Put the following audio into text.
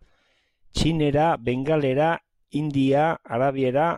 Txinera, bengalera, hindia, arabiera,